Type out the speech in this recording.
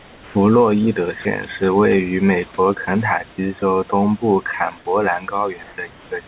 弗洛伊德县是位于美国肯塔基州东部坎伯兰高原的一个